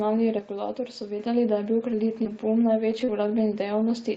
nacionalni regulator so vedeli, da je bil kreditni bum največji v gradbeni dejavnosti